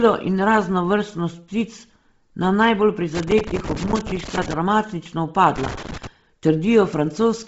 in raznovrstnost ptic na najbolj prizadetih območjih sta dramatično upadla, trdijo francoski